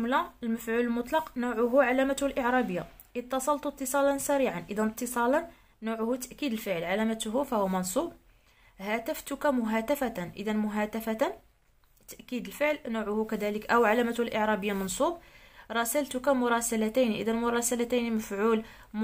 الجملة المفعول المطلق نوعه علامة الإعرابية اتصلت اتصالا سريعا إذا اتصالا نوعه تأكيد الفعل علامته فهو منصوب هاتفتك مهاتفة إذا مهاتفة تأكيد الفعل نوعه كذلك أو علامة الإعرابية منصوب راسلتك مراسلتين إذا المراسلتين مفعول